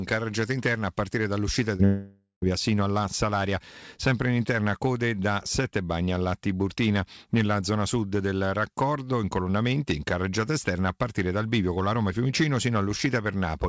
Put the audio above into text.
carreggiata interna a partire dall'uscita Ottavia sino alla Salaria. Sempre in interna code da Sette Bagni alla Tiburtina. Nella zona sud del raccordo, in colonnamenti in carreggiata esterna a partire dal bivio con la Roma Fiumicino sino all'uscita per Napoli.